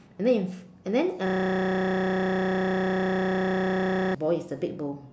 and then if and then uh boy is the big bowl